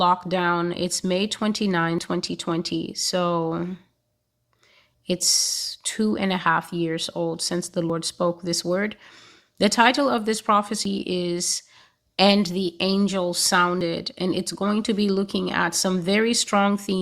locked down. It's May 29, 2020. So it's two and a half years old since the Lord spoke this word. The title of this prophecy is And the Angel Sounded, and it's going to be looking at some very strong